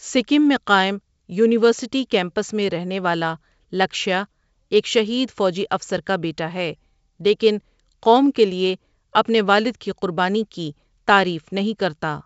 سکم میں قائم university campus میں رہنے ولا لکشیا ایک شہید فوجی افسر کا بیٹا ہے لیکن قوم کے لیے اپنے والد کی قربانی کی تعریف نہیں کرتا۔